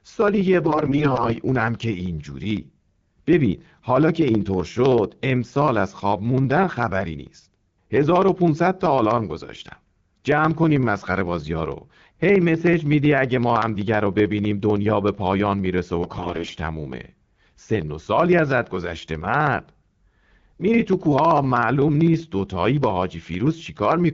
سالی یه بار میای اونم که اینجوری ببین حالا که اینطور شد امسال از خواب موندن خبری نیست 1500 تا آلارم گذاشتم جمع کنیم مسخره بازی ها رو هی hey, مسج میدی اگه ما هم دیگر رو ببینیم دنیا به پایان میرسه و کارش تمومه سن و سالی ازت گذشته مرد میری تو کوها معلوم نیست دوتایی با حاجی فیروز چیکار